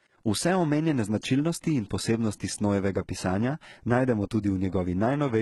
Vse omenjene značilnosti in posebnosti Snojevega pisanja najdemo tudi v njegovi najnovejši